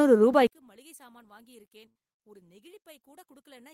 ரூபாய்க்கு மளிகை சாமான் வாங்கி இருக்கேன் ஒரு நெகிழிப்பை கூட குடுக்கலன எப்பிடி